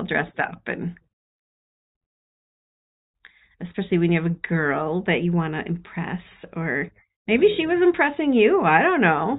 dressed up, and especially when you have a girl that you want to impress, or maybe she was impressing you. I don't know.